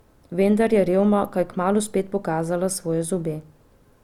Vendar je revma kaj kmalu spet pokazala svoje zobe.